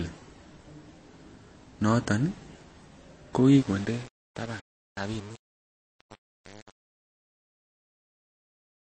noton ko kokinde taban rabinik chebo koyay boisioni ak